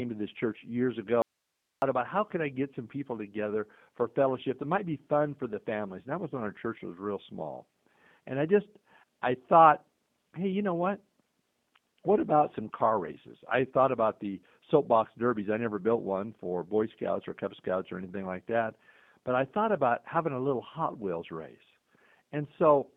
to this church years ago, thought about how can I get some people together for fellowship that might be fun for the families. And that was when our church was real small. And I just I thought, hey, you know what? What about some car races? I thought about the soapbox derbies. I never built one for Boy Scouts or Cub Scouts or anything like that. But I thought about having a little Hot Wheels race. And so